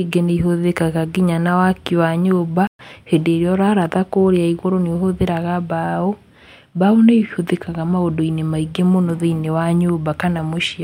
ningĩ nĩ ihũthĩkaga na waki wa nyũmba, hĩndĩ ĩrĩa ũraratha kũrĩa igũrũ nĩ ũhũthagĩra mbaũ , mbaũ nĩihũthĩkaga maũndũ-inĩ maingĩ mũno thĩinĩe wa nyũmba kana mũcĩe